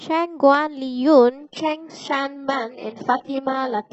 Shangguan Liuyun Cheng Tsang Man and Fatimah Lateef